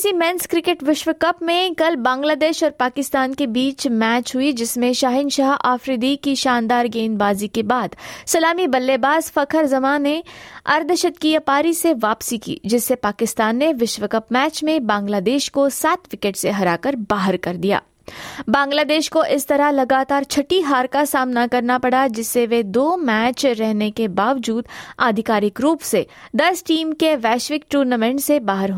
mains cricket विश्व cup में कल बांग्लादेश और पाकिस्तान के बीच मैच हुई जिसमें शाहिन शाह आफरीदी की शानदार गेंदबाजी के बाद सलामी बल्लेबाज फखर जमान ने अर्धशतकीय पारी से वापसी की जिससे पाकिस्तान ने विश्व कप मैच में बांग्लादेश को सात विकेट से हराकर बाहर कर दिया बांग्लादेश को इस तरह लगातार छठी हार का सामना करना पड़ा जिससे वे दो मैच रहने के बावजूद आधिकारिक रूप से दस टीम के वैश्विक टूर्नामेंट से बाहर